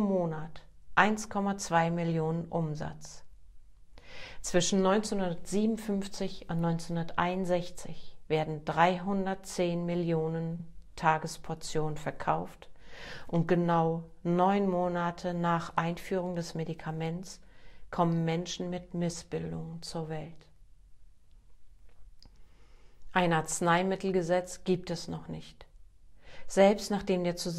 Monat 1,2 Millionen Umsatz. Zwischen 1957 und 1961 werden 310 Millionen Tagesportionen verkauft und genau neun Monate nach Einführung des Medikaments kommen Menschen mit Missbildungen zur Welt. Ein Arzneimittelgesetz gibt es noch nicht. Selbst nachdem der